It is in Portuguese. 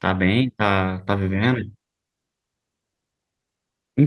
Tá bem, tá, tá vivendo.